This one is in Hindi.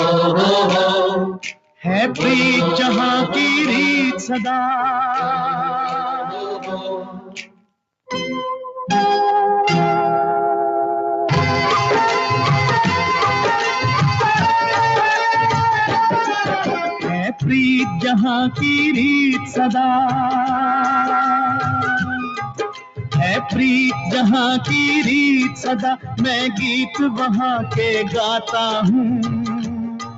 यहाँ की रीत सदा है प्रीत जहाँ की रीत सदा मैं गीत वहाँ के गाता हूँ